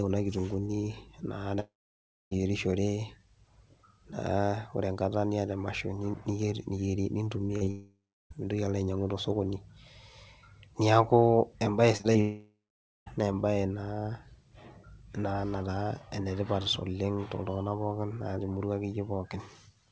kuna kitung'uuni naa niyerishore, aa ore enkata niyata emasho niyer niyieri nintumia mintoki alo ainyang'u to sokoni. Neeku embaye sidai nee embaye naa nataa ene tipat oleng' toltung'anak pookin naa te murua akeyie pookin.